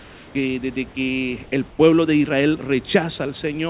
que desde que el pueblo de Israel rechaza al Señor,